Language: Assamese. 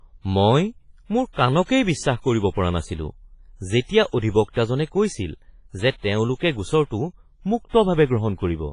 মই মোৰ কাণকেই বিশ্বাস কৰিব পৰা নাছিলো যেতিয়া অধিবক্তাজনে কৈছিল যে তেওঁলোকে গোচৰটো মুক্তভাৱে গ্ৰহণ কৰিব।